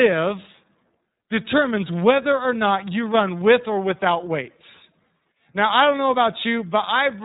live determines whether or not you run with or without weights. Now, I don't know about you, but I've